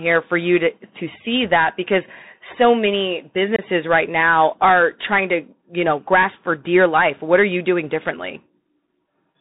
here for you to to see that because so many businesses right now are trying to, you know, grasp for dear life. What are you doing differently?